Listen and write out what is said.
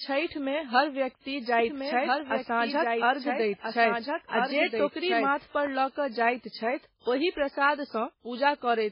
छठिमे हर व्यक्ति जाइत छथि आ साँझक अर्घ्य दैत छथि आ जे टोकरी माथ पर लऽ कऽ जाइत छथि ओहि प्रसादसँ पूजा करैत